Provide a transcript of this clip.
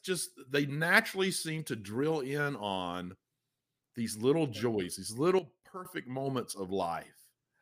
just they naturally seem to drill in on these little joys these little perfect moments of life